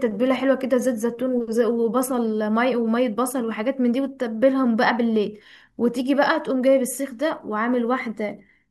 تتبيله حلوه كده زيت زيتون وز- وبصل مي وميه بصل وحاجات من دي وتتبلهم بقى بالليل وتيجي بقى تقوم جايب السيخ ده وعامل واحده